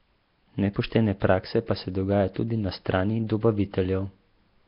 Nepoštene prakse pa se dogajajo tudi na strani dobaviteljev.